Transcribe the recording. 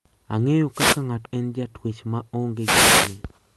Ang`eyo kaka ng`ato en jatwech ma onge gikone.